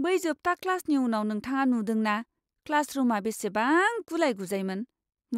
बै जोबथा क्लासनि उनाव नोंथाङा नुदों ना क्लास रुमआ बेसेबां गुलाय गुजायमोन?